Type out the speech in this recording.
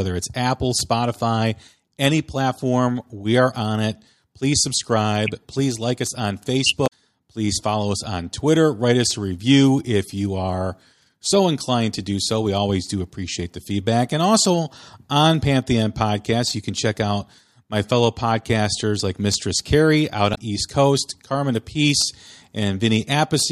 whether it's Apple, Spotify, any platform, we are on it. Please subscribe. Please like us on Facebook. Please follow us on Twitter. Write us a review if you are so inclined to do so. We always do appreciate the feedback. And also on Pantheon Podcast, you can check out my fellow podcasters like Mistress Carrie out East Coast, Carmine Appice and Vinny Appice